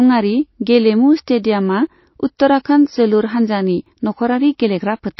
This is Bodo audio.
हायुङारि गेलेमु स्टेडियामआ उत्तराखन्ड जोलुर हानजानि नखरारि गेलेग्रा फोथार।